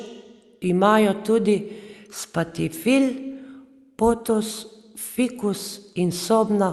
imajo tudi spatifil, potos, fikus in sobna